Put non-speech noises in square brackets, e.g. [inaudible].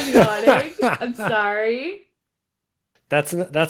yawning. [laughs] I'm sorry. That's, that's